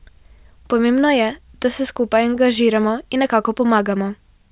Pomembno je, da se skupaj angažiramo in nekako pomagamo.